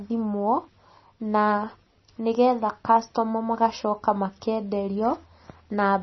nĩciathimwo, na nĩgetha customer magacoka makenderio, na